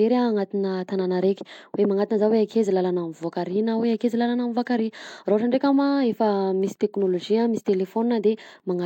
very a agnatina tanana raiky hoe manatona zah hoe akaiza lalana mivaoka ary na hoe akaiza lalana mivoaka ary raha ohatra dreky ma efa misy teknologie misy telephone de